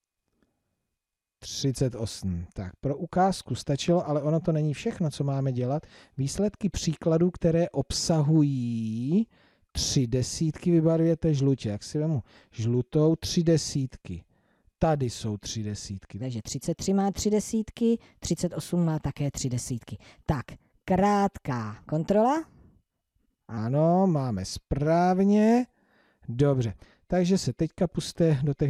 38. Tak, pro ukázku stačilo, ale ono to není všechno, co máme dělat. Výsledky příkladů, které obsahují tři desítky vybarvěte žlutě. Jak si vemu žlutou, tři desítky. Tady jsou tři desítky, takže 33 má tři desítky, 38 má také tři desítky. Tak, krátká kontrola. Ano, máme správně. Dobře, takže se teďka puste do těch